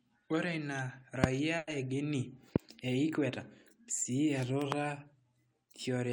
Ore ina rayiaa e Guinea e ikwete sii etuta